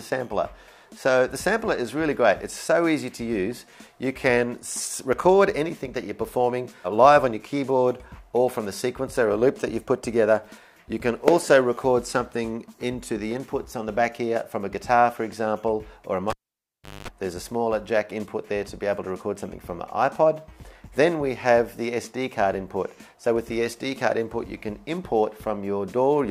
sampler. So the sampler is really great. It's so easy to use. You can record anything that you're performing live on your keyboard or from the sequencer or loop that you've put together. You can also record something into the inputs on the back here from a guitar, for example, or a There's a smaller jack input there to be able to record something from an iPod. Then we have the SD card input. So with the SD card input, you can import from your DAW, your